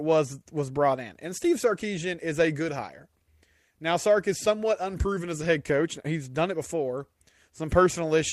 was was brought in. And Steve Sarkisian is a good hire. Now, Sark is somewhat unproven as a head coach. He's done it before. Some personal